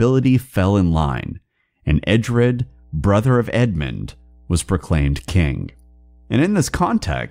nobility fell in line, and Edred, brother of Edmund, was proclaimed king. And in this context,